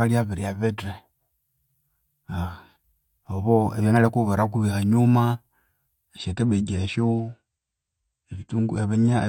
birya ebithi obo ebyangalyakubwirako ahanyuma, esyakabbage esyo,